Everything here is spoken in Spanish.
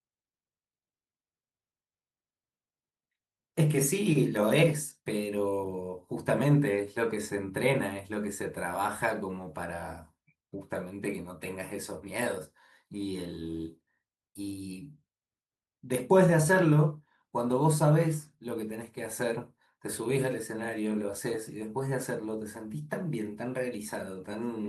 Es que sí, lo es, pero justamente es lo que se entrena, es lo que se trabaja como para justamente que no tengas esos miedos. Y el. Y Después de hacerlo, cuando vos sabés lo que tenés que hacer, te subís al escenario, lo haces y después de hacerlo te sentís tan bien, tan realizado, tan,